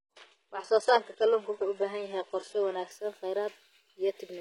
Wax-soo-saarka kalluunka wuxuu u baahan yahay qorshe wanaagsan oo kheyraad iyo tignoolajiyadeed.